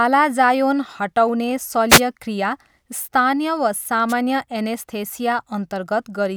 चालाजायोन हटाउने शल्यक्रिया स्थानीय वा सामान्य एनेस्थेसियाअन्तर्गत